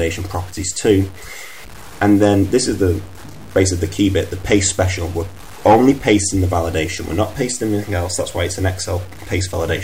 properties to. And then this is the basically the key bit, the paste special. We're only pasting the validation. We're not pasting anything else. That's why it's an Excel paste validation.